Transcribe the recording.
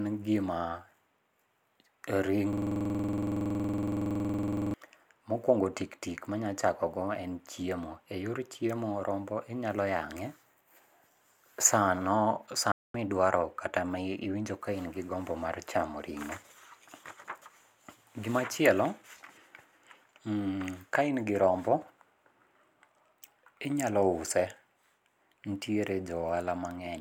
gima ringe mokuongo tik tik michako go e n chiemo. Eyor chiemo rombo inya yang'e sano, sano midwaro kata miwinjo ni in gi gombo mar chamo ringo. Gimachielo, , ka in gi rombo tinyalo use, nitiere jo ohala mangeny